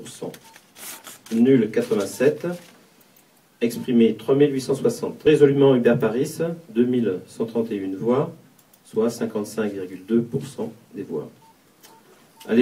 Nul, 87. Exprimé, 3860. résolument Hubert Paris, 2131 voix, soit 55,2% des voix. Allez,